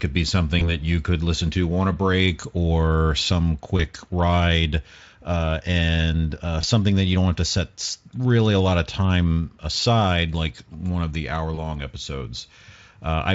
could be something you could listen to on a break or some quick ride uh, and uh, something that you don't have to set really a lot of time aside, like one of the hour long episodes. Uh, I